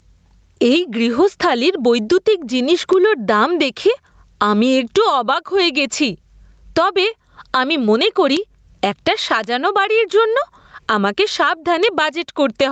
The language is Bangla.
এই গৃহস্থালির বৈদ্যুতিক জিনিসগুলোর দাম দেখে আমি একটু অবাক হয়ে গেছি, তবে আমি মনে করি একটা সাজানো বাড়ির জন্য আমাকে সাবধানে বাজেট করতে